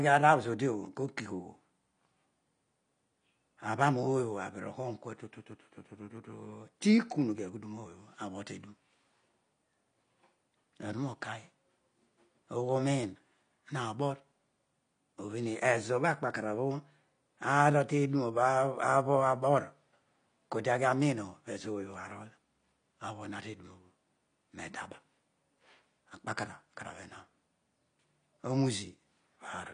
aghi arabh zodio bho koki obho abha n ooy obho aghirohoro kua tututu tukurughi aghudun ooy obho abho teduro auruookaii ushi uroiin haboor ezobho akparaj ototro aroteduroo bho ajho aboor kodiaghi aroiin obho pezo ooy obho arol abho na tediiroo bho roedaba kpakarabh okarabh ehan aroiizi aar